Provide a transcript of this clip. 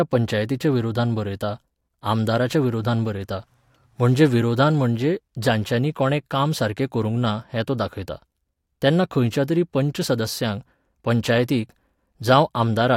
पंचायतीच्या विरोधांत बरयता, आमदाराच्या विरोधान बरयता, म्हणजे विरोधान म्हणजे जांच्यानी कोणें काम सारकें करुंक ना हें तो दाखयता. तेन्ना खंयच्या तरी पंच सदस्याक, पंचायतीक, जावं आमदाराक,